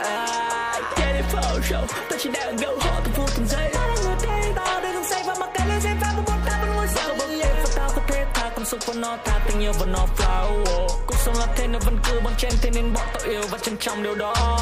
I get it for show, ta chỉ đang go, họ từng phút từng giây Ta đang ngồi đây, ta đang từng say và mặc tay lên dây vang một ta vẫn ngồi say Và bốc và tao có thể tha cảm xúc của nó, tha tình yêu và nó flow Cuộc sống là thế nên vẫn cứ bằng chen, thế nên bọn tao yêu và trân trọng điều đó